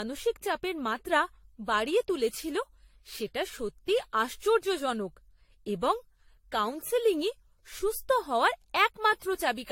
মানসিক চাপের মাত্রা বাড়িয়ে তুলেছিল সেটা সত্যিই আশ্চর্যজনক এবং কাউন্সেলিংই সুস্থ হওয়ার একমাত্র